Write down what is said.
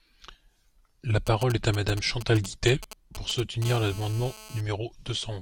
La parole est à Madame Chantal Guittet, pour soutenir l’amendement numéro deux cent